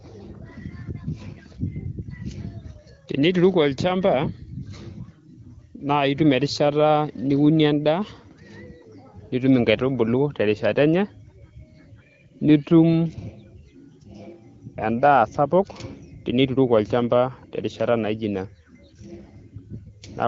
tenituruku olchamba naa itum erishata niunie endaa nitum inkaitubulu terishata enye nitum endaa sapuk tenituruku olchamba terishata naijo ina neeku